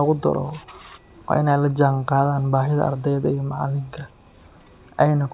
lagu daro waa in ay la jaanqaadaan baahida ardayda iyo macallinka, ayna